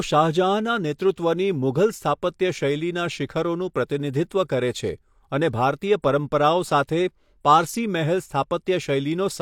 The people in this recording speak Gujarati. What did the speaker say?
શાહજહાંના નેતૃત્વની મુઘલ સ્થાપત્ય શૈલીના શિખરોનું પ્રતિનિધિત્વ કરે છે અને ભારતીય પરંપરાઓ સાથે પારસી મહેલ સ્થાપત્ય શૈલીનો